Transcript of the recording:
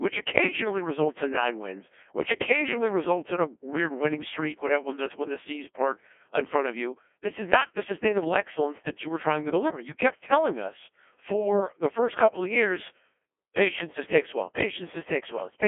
which occasionally results in nine wins, which occasionally results in a weird winning streak whenever when the when the seas part in front of you. This is not the sustainable excellence that you were trying to deliver. You kept telling us for the first couple of years, patience just takes well. Patience just takes well. It's